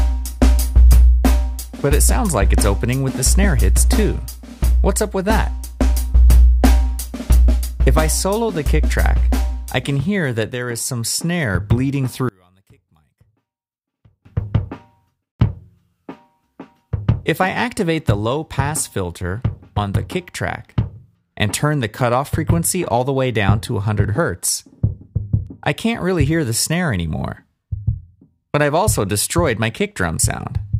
But it sounds like it's opening with the snare hits too. What's up with that? If I solo the kick track, I can hear that there is some snare bleeding through on the kick mic. If I activate the low pass filter on the kick track and turn the cutoff frequency all the way down to 100 Hz, I can't really hear the snare anymore. But I've also destroyed my kick drum sound.